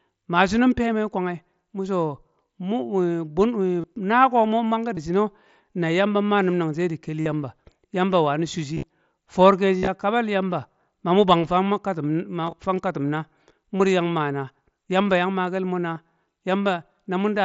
Ma shinum feme̱ bwang gyen mu so, mu- bu- na ko mu manke di shino̱, na nyumba nmu num nang she di, kel yamba, yamba wani cu shi. For keshi a kaba yamba mamu bwang fang katim naa, mu di yang ma naa, yamba, na mun